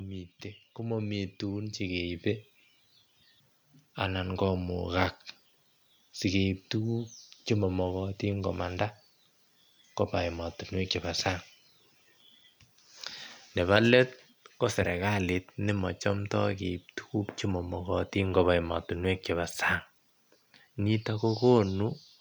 komomi tugun cheibe anan komukak sikeip tuguk chemomokotin komanda emotinwek chebo sang nepo let kosrekalit nemochomndo Keib tuguk chemomokotin kopa emotinwek chepo sang nitok kokonu